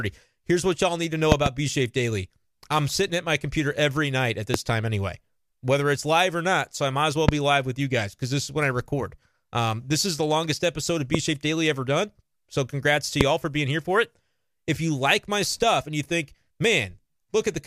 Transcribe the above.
Here's what y'all need to know about B-Shape Daily. I'm sitting at my computer every night at this time anyway, whether it's live or not. So I might as well be live with you guys because this is when I record. Um, this is the longest episode of B-Shape Daily ever done. So congrats to y'all for being here for it. If you like my stuff and you think, man, look at the